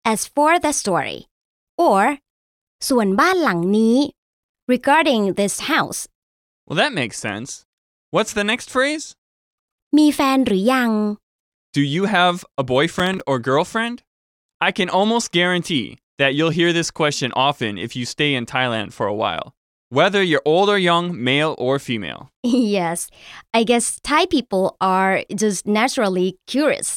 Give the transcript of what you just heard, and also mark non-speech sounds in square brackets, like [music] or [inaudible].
as for the story, or ส่วนบ้านหลังนี้ regarding this house Well that makes sense What's the next phrase มีแฟนหรือยัง Do you have a boyfriend or girlfriend I can almost guarantee that you'll hear this question often if you stay in Thailand for a while whether you're old or young, male or female. [laughs] Yes, I guess Thai people are just naturally curious.